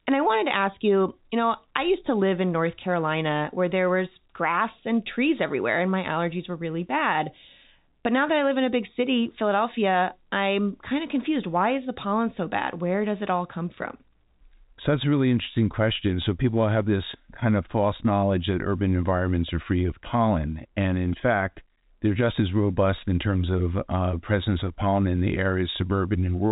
And I wanted to ask you you know, I used to live in North Carolina where there was grass and trees everywhere, and my allergies were really bad. But now that I live in a big city, Philadelphia, I'm kind of confused. Why is the pollen so bad? Where does it all come from? So that's a really interesting question. So people have this kind of false knowledge that urban environments are free of pollen, and in fact, they're just as robust in terms of uh, presence of pollen in the areas suburban and